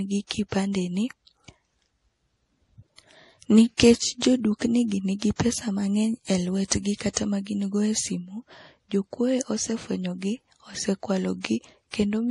gi kipande ni . Nikech jo dukni gi nigi pesa mangeny e lwetgi kata magin go e simu, jokuoe osefwenyogi ,osekwalogi kendo